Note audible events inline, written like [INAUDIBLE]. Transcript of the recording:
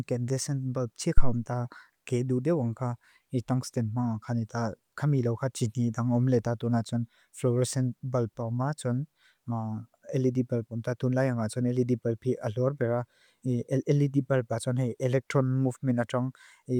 incandescent bulb txik haun ta kei dudewong ka i tungsten maa kani ta kamilau ka txini dan. Omleta tun ha tun fluorescent bulb pau maa tun [HESITATION] LED bulb tunlai haun ha tun LED bulb pi alor pera LED bulb ha tun hai. Electron movement ha tun